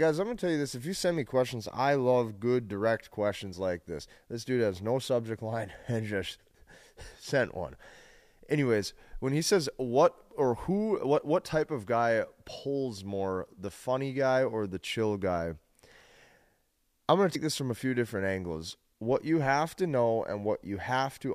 guys, I'm gonna tell you this: if you send me questions, I love good direct questions like this. This dude has no subject line and just sent one. Anyways, when he says what or who, what what type of guy pulls more, the funny guy or the chill guy? I'm going to take this from a few different angles. What you have to know and what you have to